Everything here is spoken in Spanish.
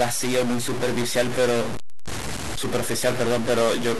vacío, muy superficial, pero superficial, perdón, pero yo